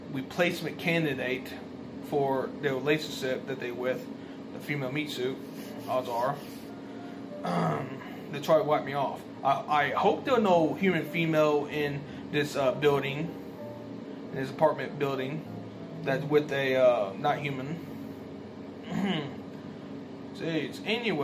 replacement candidate for their relationship that they with the female meat suit, odds are. Um, they tried to wipe me off. I hope there are no human female in this uh, building, in this apartment building, that's with a uh, not human. Jeez. Anyways,